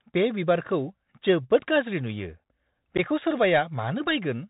बे बिबारखौ जोबोद गाज्रि नुयो। बेखौ सोरबाया मानो बायगोन?